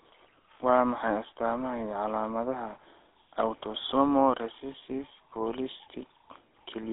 Waa maxay astamaha iyo calaamadaha Autosomal recessive polycystic kelyaha?